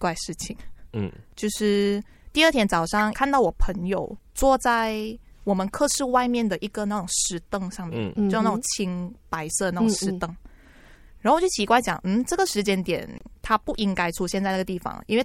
怪事情。嗯，就是第二天早上看到我朋友坐在我们课室外面的一个那种石凳上面，就那种青白色那种石凳。然后我就奇怪讲，嗯，这个时间点他不应该出现在那个地方，因为